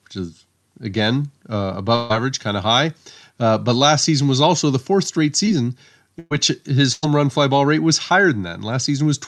which is, again, uh, above average, kind of high. Uh, but last season was also the fourth straight season in which his home run fly ball rate was higher than that. And last season was